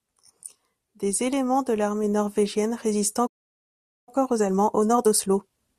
Des éléments de l’armée norvégienne résistent encore aux Allemands au nord d’Oslo.